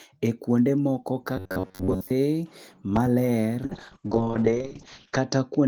e kuonde moko kaka puothe maler, gode kata kuonde